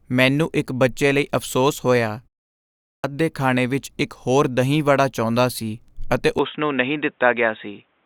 ਮੈਨੂੰ ਇੱਕ ਬੱਚੇ ਲਈ ਅਫ਼ਸੋਸ ਹੋਇਆ ਦੇ ਖਾਣੇ ਵਿੱਚ ਇੱਕ ਹੋਰ ਦਹੀਂ ਵੜਾ ਚਾਹੁੰਦਾ ਸੀ ਅਤੇ ਉਸਨੂੰ ਨਹੀਂ ਦਿੱਤਾ ਗਿਆ ਸੀ